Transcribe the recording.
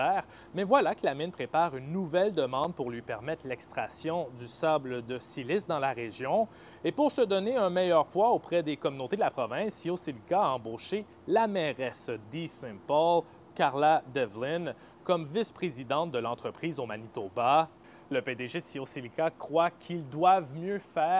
hiver, mais voilà que la mine prépare une nouvelle demande pour lui permettre l'extraction du sable de silice dans la région et pour se donner un meilleur poids auprès des communautés de la province, Sio Silica a embauché la mairesse d'E-Saint-Paul, Carla Devlin, comme vice-présidente de l'entreprise au Manitoba le PDG de Silica croit qu'ils doivent mieux faire